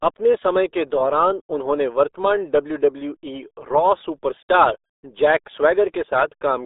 अपने समय के दौरान उन्होंने वर्तमान WWE Raw superstar Jack Swagger के साथ काम